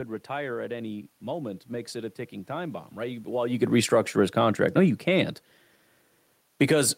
retire at any moment makes it a ticking time bomb, right? You, while you could restructure his contract. No, you can't. Because